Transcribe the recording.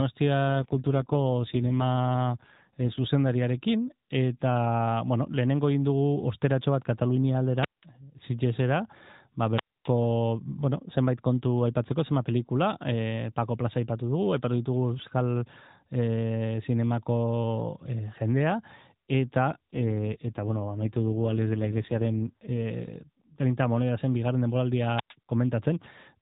Donostia Kulturako Zinema e, eh, zuzendariarekin, eta, bueno, lehenengo indugu osteratxo bat Katalunia aldera, zitzesera, ba, bueno, zenbait kontu aipatzeko, zenbait pelikula, e, eh, pako plaza aipatu dugu, aipatu ditugu euskal e, zinemako jendea, eta, eta bueno, amaitu dugu Alex de la Iglesiaren 30 moneda zen bigarren denboraldia komentatzen,